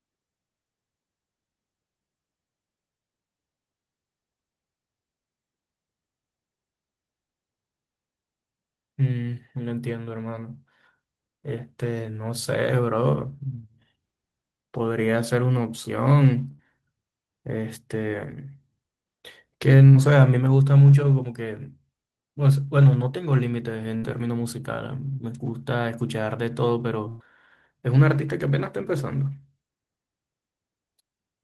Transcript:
Mm, no entiendo, hermano. Este, no sé, bro. Podría ser una opción. Este. Que no sé, a mí me gusta mucho como que, pues, bueno, no tengo límites en términos musicales. Me gusta escuchar de todo, pero es un artista que apenas está empezando.